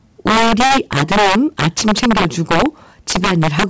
우리 아드님 아침 챙겨주고 집안일하고